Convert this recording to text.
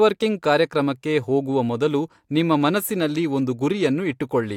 Networking ಕಾರ್ಯಕ್ರಮಕ್ಕೆ ಹೋಗುವ ಮೊದಲು ನಿಮ್ಮ ಮನಸ್ಸಿನಲ್ಲಿ ಒಂದು ಗುರಿಯನ್ನು ಇಟ್ಟುಕೊಳ್ಳಿ.